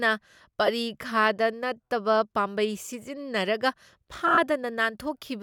ꯄꯔꯤꯈꯥꯗ ꯅꯠꯇꯕ ꯄꯥꯝꯕꯩ ꯁꯤꯖꯤꯟꯅꯔꯒ ꯐꯥꯗꯅ ꯅꯥꯟꯊꯣꯛꯈꯤꯕꯁꯤ